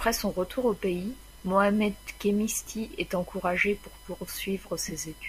son retour au pays, Mohammed Khémisti est encouragé pour poursuivre ses études.